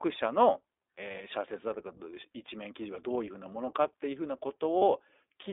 社の、えー、社説だとか、一面記事はどういうふうなものかっていうふうなことを、き